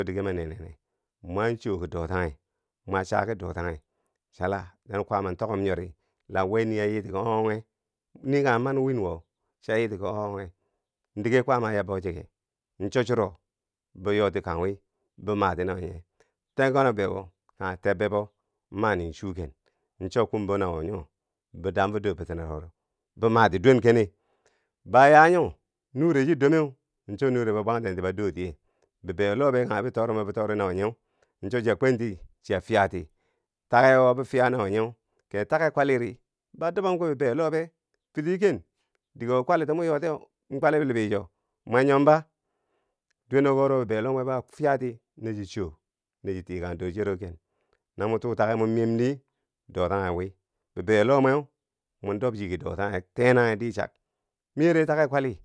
dige ma ne nene, mwan choo ki dotanghe mo chaa ki dotanghe chala na kwaama tokkum nyori la wee nii a yiiti ki o- onghe nii kanghe man win wo cha yiiti ki o- onghe, dige kwaama ya bou chike, cho churo bo yoti kang wi. bo mati nawonye, tenkwanib bebbo kanghe tebebbo maani chughen cho kam bo na wonyo bo dam fo dorbitinero wo, bo mati dwen kenne ba yaa nyo, nure chi dommeu cho nure ba bwangtenti ba dotiye, bibeiyo lohbe kanghe bitorum bobi tori na wo nyeu cho chiya kwenti chiya fiyati take wo bo fiya na wo nyeu kee take kwaliri ba dubom ki. bibeiyo lohbe fiti ken, dige wo kwalito mo yotiyeu kwali bilibi cho, mwa nyomba, dweneko wuro bibeiyo lohmwwe bou a fiyati na chi choo, na chi tikang dor. chuyero ken, na mo tuu takee mo miyemdi dotanghe wii, bibeiyo lohmwe mon dob chi ki dotanghe teenanghi dichak, miyere takee kwali